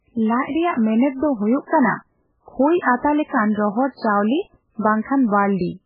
ᱞᱟᱡᱽᱼ ᱨᱮᱭᱟᱜ ᱢᱮᱱᱮᱫ ᱫᱚ ᱦᱳᱭᱳᱜ ᱠᱟᱱᱟ ᱠᱷᱳᱭ ᱟᱛᱟ ᱞᱮᱠᱟᱱ ᱨᱚᱦᱚᱲ ᱪᱟᱣᱞᱤ ᱵᱟᱝᱠᱷᱟᱱ ᱵᱟᱨᱞᱤ ᱾